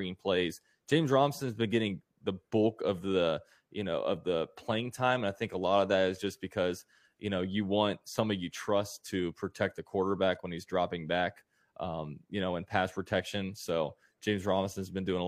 plays. James Robinson's been getting the bulk of the, you know, of the playing time. And I think a lot of that is just because, you know, you want somebody you trust to protect the quarterback when he's dropping back, um, you know, in pass protection. So James Robinson's been doing a